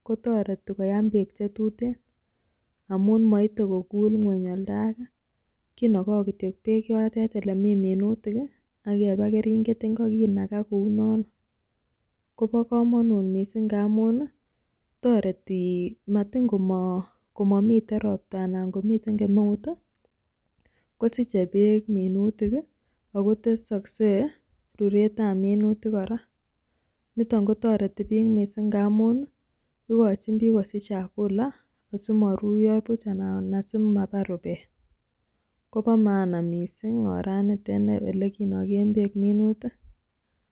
kotoreti kora koyam beek che tuten amun moite kokul ng'weny oldo age. Kinogo kityo beek yotet ele mi minutik ak iologu keringet ingo kinaga kora kounoto. Kobo komonut mising ngamun toreti motin komomiten ropta anan komiten kemeut. kosiche beek minutik ago tesokse ruretab minutik kora. Niton kotoreti biik ngamun igochin biik kosich chakula asimoruyo buch anan asi mabar rubet. Kobo maana mising oranito ne kinogen beek minutik.